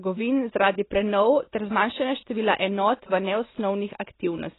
trgovin zaradi prenov ter zmanjšanja števila enot v neosnovnih aktivnostih.